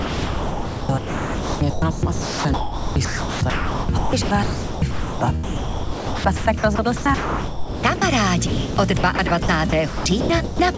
že tady máme doktora? No tak něco na tom asi bude, ne? Když skončil takhle. Holky, že vás ty drby furt baví. Třeba se tak rozhodl sám? Kamarádi od 22. října na